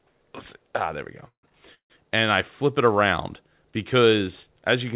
ah, there we go, and I flip it around because, as you